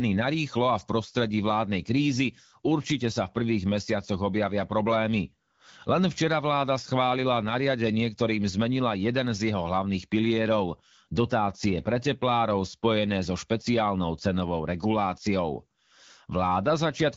na rýchlo a v prostredí vládnej krízy, určite sa v prvých mesiacoch objavia problémy. Len včera vláda schválila nariadenie, ktorým zmenila jeden z jeho hlavných pilierov – dotácie pre teplárov spojené so špeciálnou cenovou reguláciou. Vláda začiatkom